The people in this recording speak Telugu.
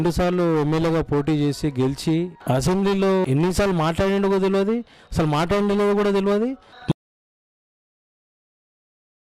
రెండుసార్లు ఎమ్మెల్యేగా పోటీ చేసి గెలిచి అసెంబ్లీలో ఎన్నిసార్లు మాట్లాడినట్టు కూడా తెలియదు అసలు మాట్లాడలేదో కూడా తెలియదు